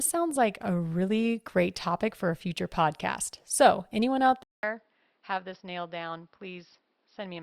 this sounds like a really great topic for a future podcast. So, anyone out there, have this nailed down, please send me a